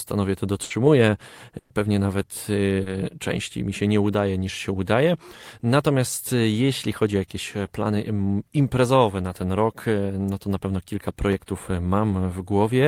postanowię, to dotrzymuję. E, pewnie nawet e, częściej mi się nie udaje niż się udaje. Natomiast e, jeśli chodzi o jakieś plany imprezowe na ten rok, no to na pewno kilka projektów mam w głowie.